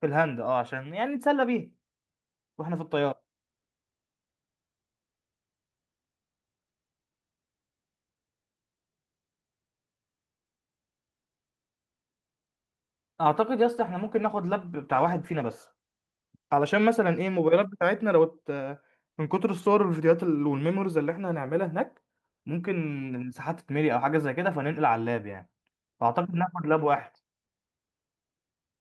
في الهاند اه عشان يعني نتسلى بيها واحنا في الطياره اعتقد يا اسطى احنا ممكن ناخد لاب بتاع واحد فينا بس علشان مثلا ايه الموبايلات بتاعتنا لو ات- من كتر الصور والفيديوهات ال- والميموريز اللي احنا هنعملها هناك ممكن الساحات تتملي او حاجه زي كده فننقل على اللاب يعني فاعتقد ناخد لاب واحد